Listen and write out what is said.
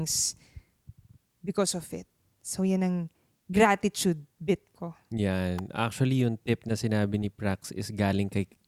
things because of it. So yan ang gratitude bit ko. Yan. Actually, yung tip na sinabi ni Prax is galing kay